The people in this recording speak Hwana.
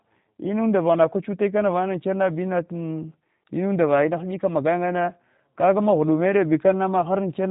inunda inunda vaghana kwachutar kama vama ma anken bina an inunda va ina hadiva mageyin ama kaga ma ghudume dobi kema vana mahar anken